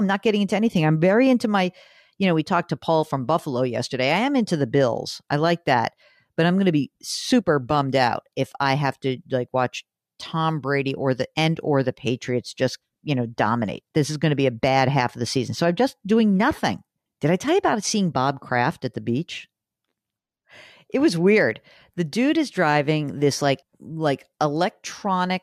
I'm not getting into anything. I'm very into my, you know, we talked to Paul from Buffalo yesterday. I am into the Bills. I like that. But I'm going to be super bummed out if I have to like watch Tom Brady or the end or the Patriots just, you know, dominate. This is going to be a bad half of the season. So I'm just doing nothing. Did I tell you about seeing Bob Kraft at the beach? It was weird. The dude is driving this like like electronic